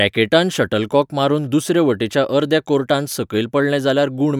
रॅकेटान shuttlecock मारून दुसरे वटेच्या अर्द्या कोर्टांत सकयल पडलें जाल्यार गूण